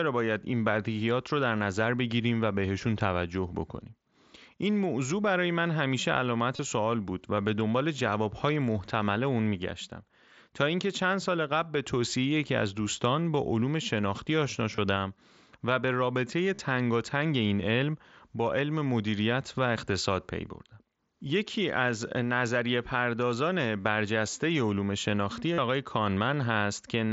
باید این بدیهیات رو در نظر بگیریم و بهشون توجه بکنیم این موضوع برای من همیشه علامت سوال بود و به دنبال جوابهای محتمله اون میگشتم تا اینکه چند سال قبل به توصیه یکی از دوستان با علوم شناختی آشنا شدم و به رابطه تنگاتنگ این علم با علم مدیریت و اقتصاد پی بردم یکی از نظریه پردازان برجسته علوم شناختی آقای کانمن هست که